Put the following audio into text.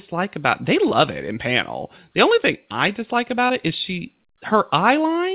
dislike about they love it in panel. The only thing I dislike about it is she her eyeline